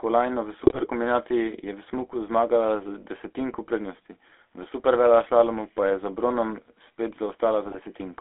kolajno v superkombinaciji je v smuku zmagala z desetinko prednosti, v superveleslalomu pa je za bronom spet zaostala za desetinko.